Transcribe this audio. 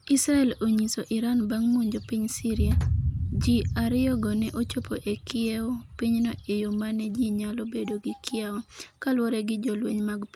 Israel onyiso Iran bang’ monjo piny Syria, Jii ariyo go ne ochopo e kiewo pinyno e yo ma ne ji nyalo bedo gi kiawa, kaluwore gi jolweny mag